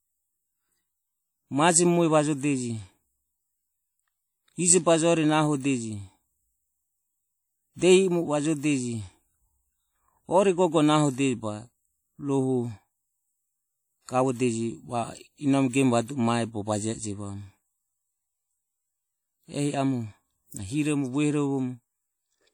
majo mue vajodeje ijobaje ore nahodeje de i o mu e vajodeje ore gogo nahodeje va o gavodeje gemu vadu e mae bogo baejevamu ehi amu hiromo vuehorovodeje.